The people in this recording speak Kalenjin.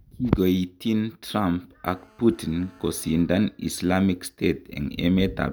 Kogoitin Trump ak Putin kosindan Islamic State en emet ab